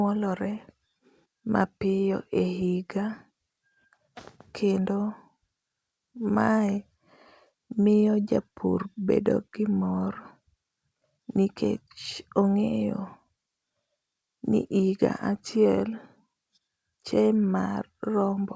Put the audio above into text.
ginyuolore mapiyo e higa, kendo mae miyo japur bedo gi mor, nikech ongéyo ni higa achiel, chiae mar rombo,